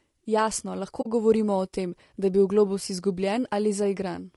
Jasno, lahko govorimo o tem, da je bil globus izgubljen ali zaigran.